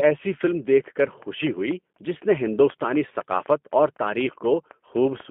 ایسی فلم دیکھ کر خوشی ہوئی جس نے ہندوستانی ثقافت اور تاریخ کو خوبصورتی